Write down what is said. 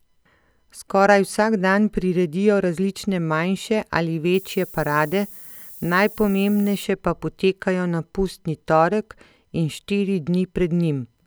Skoraj vsak dan priredijo različne manjše ali večje parade, najpomembnejše pa potekajo na pustni torek in štiri dni pred njim.